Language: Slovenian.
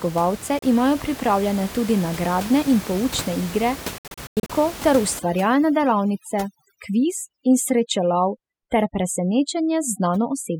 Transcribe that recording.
obiskovalce imajo pripravljene tudi nagradne in poučne igre, eko ter ustvarjalne delavnice, kviz in srečelov ter presenečenje z znano